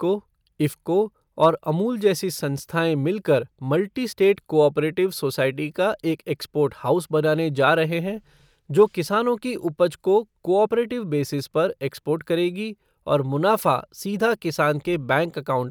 इफ़को और अमूल जैसी संस्थाएं मिलकर मल्टी स्टेट कोऑपरेटिव सोसाइटी का एक एक्सपोर्ट हाउस बनाने जा रहे हैं जो किसानों की उपज को कोऑपरेटिव बेसिस पर एक्सपोर्ट करेगी और मुनाफ़ा सीधा किसान के बैंक अकाउंट